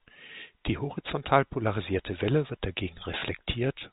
Die horizontal polarisierte Welle wird dagegen reflektiert